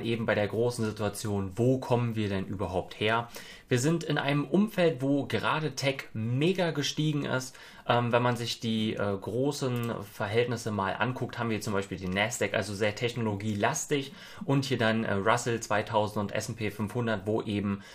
eben bei der großen Situation, wo kommen wir denn überhaupt her? Wir sind in einem Umfeld, wo gerade Tech mega gestiegen ist. Ähm, wenn man sich die äh, großen Verhältnisse mal anguckt, haben wir zum Beispiel den Nasdaq, also sehr technologielastig und hier dann äh, Russell 2000 und S&P 500, wo eben